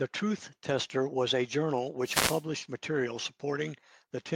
The Truth-Tester was a journal which published material supporting the